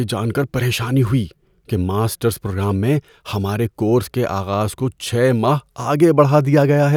جان کر پریشانی ہوئی کہ ماسٹرز پروگرام میں ہمارے کورس کے آغاز کو چھے ماہ آگے بڑھا دیا گیا